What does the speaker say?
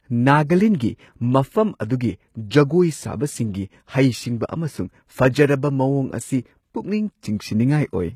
ꯅꯥꯒꯥꯂꯦꯟꯗꯒꯤ ꯃꯐꯝ ꯑꯗꯨꯒꯤ ꯖꯒꯣꯏ ꯁꯥꯕꯁꯤꯡꯒꯤ ꯍꯩꯁꯤꯡꯕ ꯑꯃꯁꯨꯡ ꯐꯖꯔꯕ ꯃꯑꯣꯡ ꯑꯁꯤ ꯄꯨꯛꯅꯤꯡ ꯆꯤꯡꯁꯤꯟꯅꯤꯡꯉꯥꯏ ꯑꯣꯏ꯫